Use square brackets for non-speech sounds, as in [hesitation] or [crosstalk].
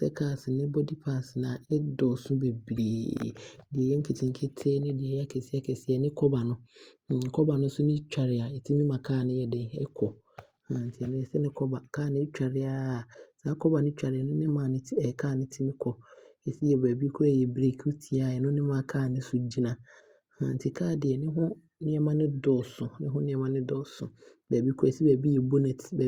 sɛ car he body parts a ɛdɔɔso beberee. Deɛ ɛyɛ nketenkete ne deɛ ɔyɛ akɛseɛ akɛseɛ ne cobber. Cobber he nso ne tware a ɛtumi ma car no ɛkɔ, [hesitation] nti ɛno yɛse ne cobber. Car he ɛtware aa na cobber no tware aa ɛne ne ma car no tumi kɔ. Yɛse yɛwɔ baabi a ɛyɛ Break, wotia Break a ɛno ne ma car no so gyina. [hesitation] Nti car deɛ ho nneɛma he dɔɔso, ne ho nneɛma he dɔɔso. Baabi koraa yɛse baabi yɛ bonnet, baabi